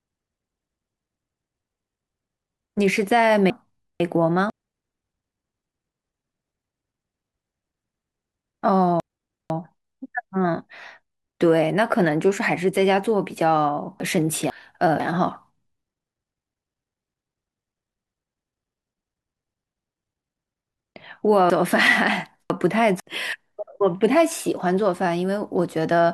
你是在美国吗？哦，嗯，对，那可能就是还是在家做比较呃省钱哈。我不太做饭，我不太喜欢做饭，因为我觉得